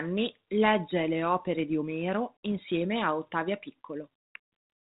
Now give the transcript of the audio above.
anni legge le opere di Omero insieme a Ottavia Piccolo.